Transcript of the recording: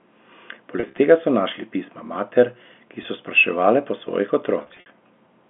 Poleg tega so našli pisma mater, ki so spraševale po svojih otrocih.